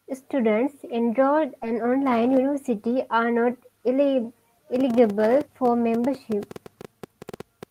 Students enrolled an online university are not eligible for membership.